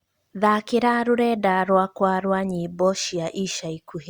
thaakĩra rũrenda rwakwa rwa nyĩmbo cia ica ikuhĩ